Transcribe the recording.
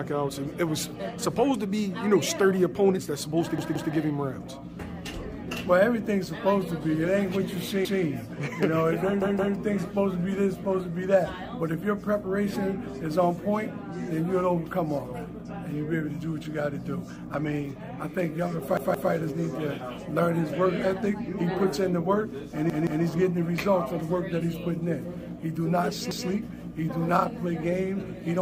knockouts. It was supposed to be, you know, sturdy opponents that's supposed to give him rounds. Well, everything's supposed to be. It ain't what you see. You know, if everything's supposed to be this, supposed to be that. But if your preparation is on point, then you'll overcome all and you'll be able to do what you got to do. I mean, I think younger fighters need to learn his work ethic. He puts in the work, and he's getting the results of the work that he's putting in. He do not sleep. He do not play games. He